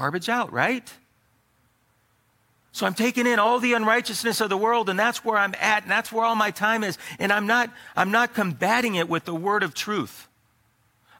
Garbage out, right? So I'm taking in all the unrighteousness of the world, and that's where I'm at, and that's where all my time is. And I'm not, I'm not combating it with the word of truth.